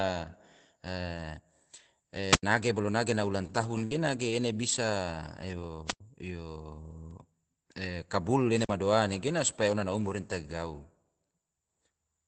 nage bolo nage na ulang tahun gena ge ena yo bisa kabul ma doa gena supaya ma umur ge ena gau